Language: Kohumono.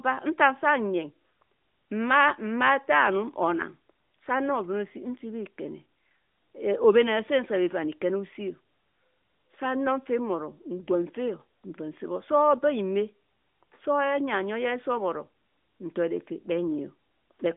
oba, nta nsa nyeng ma ma. Eta- anum onang, sannang. Bhoyen aosi mfi bhikene, robhen asen sa bhe evaana. Ikanne oasi, sannong. Mfe mbhoro ngwan fe nva nsebho. Sa oba hime, sa bheenyi. Bhanyin oya hiso obhoro. Ntorefe bhenyi, bhe. Ekpa